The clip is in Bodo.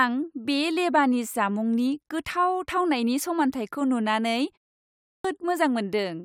आं बे लेबानिज जामुंनि गोथाव थावनायनि समान्थायखौ नुनानै मोजां मोनदों।